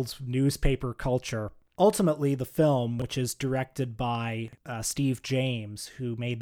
newspaper culture. Ultimately, the film, which is directed by uh, Steve James, who made